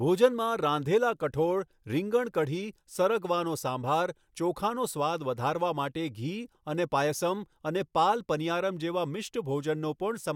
ભોજનમાં રાંધેલા કઠોળ, રીંગણ કઢી, સરગવાનો સાંભાર, ચોખાનો સ્વાદ વધારવા માટે ઘી અને પાયસમ અને પાલ પનીયારમ જેવા મિષ્ટ ભોજનનો પણ